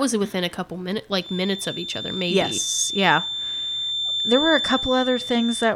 was within a couple minutes, like minutes of each other, maybe. Yes. Yeah there were a couple other things that